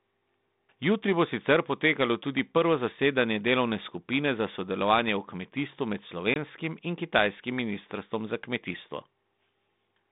Jutri bo sicer potekalo tudi prvo zasedanje delovne skupine za sodelovanje v kmetijstvu med slovenskim in kitajskim ministrstvom za kmetijstvo.